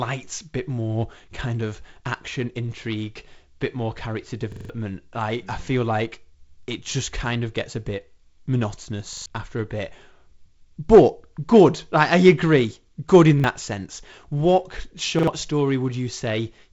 bit more kind of action intrigue bit more character development i i feel like it just kind of gets a bit monotonous after a bit but good like, i agree good in that sense what short story would you say